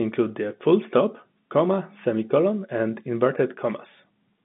include the full stop, comma, semicolon, and inverted commas